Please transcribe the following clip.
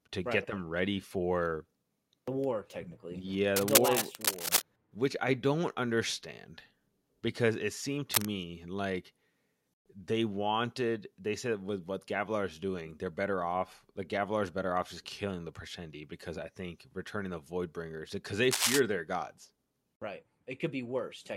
to right. get them ready for the war technically. Yeah, the, the war, last war, which I don't understand because it seemed to me like they wanted they said with what Gavilar's doing, they're better off like Gavilar's better off just killing the Parshendi because I think returning the Voidbringers because they fear their gods. Right. It could be worse,